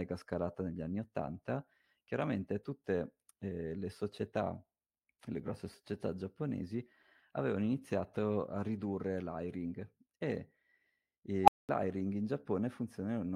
mega scalata negli anni 80, chiaramente tutte eh, le società, le grosse società giapponesi, avevano iniziato a ridurre l'hiring e e l'hiring in Giappone funziona in una